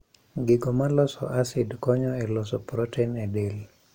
Gigo maloso asid konyo e loso proten e del